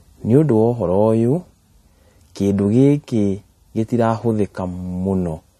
nĩ ũndũ wa ũhoro ũyũ kĩndũ gĩkĩ gĩtira hũthĩka mũno